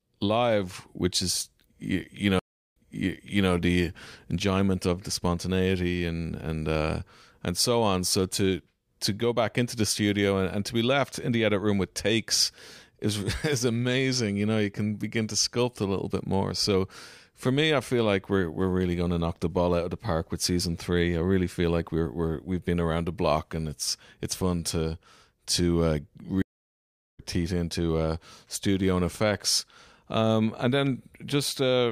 live, which is you, you, know the enjoyment of the spontaneity and and uh, and so on. So to to go back into the studio and, and to be left in the edit room with takes is is amazing. You know, you can begin to sculpt a little bit more. So for me, I feel like we're we're really going to knock the ball out of the park with season three. I really feel like we're we're we've been around the block, and it's it's fun to to uh, really teeth into uh, studio and effects. Um, and then just uh,